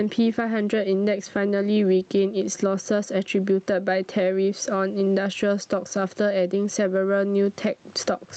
and P Five Hundred Index finally regained its losses attributed by tariffs on industrial stocks after adding several new tech stocks